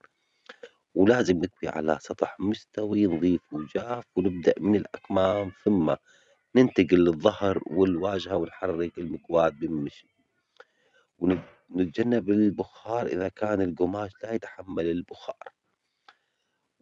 ولازم نكوي على سطح مستوي نضيف وجاف، نبدأ من الأكمام ثم ننتجل للظهر والواجهة ونحرك المكواة بينمشي، ونتجنب البخار إذا كان الجماش لا يتحمل البخار،